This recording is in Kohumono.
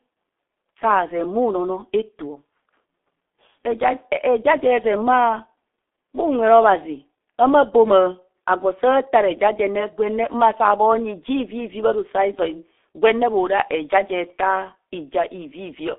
sazeng bhu noono eto o eja je zeeny bhu nwero obhazi hama bomaa agwo san tan eja jen nere gwene ma saa monyi ija ivivi bharosizco m gwenne mora eja je taa oja ivivi o